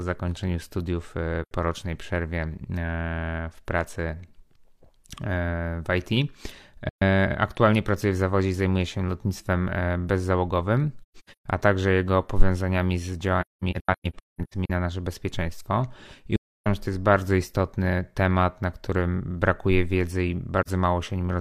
zakończeniu studiów po rocznej przerwie w pracy w IT E, aktualnie pracuję w zawodzie i zajmuję się lotnictwem e, bezzałogowym a także jego powiązaniami z działaniami realnie wpływającymi na nasze bezpieczeństwo. I że to jest bardzo istotny temat, na którym brakuje wiedzy i bardzo mało się o nim